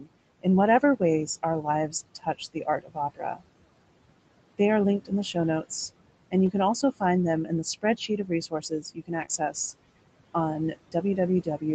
in whatever ways our lives touch the art of opera. They are linked in the show notes, and you can also find them in the spreadsheet of resources you can access on